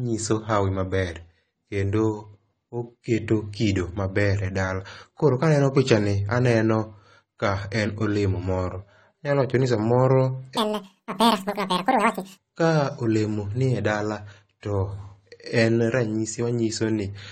ng'iso hawi ma ber kendo oketo kido maber e dala koro ka neno picha ni aneno ka en olemo moro anyalo wacho ni sa moro en mapera sa moro ok en mapera koro we awach ni ka olemo ni e dala to en rang'isi ong'iso ni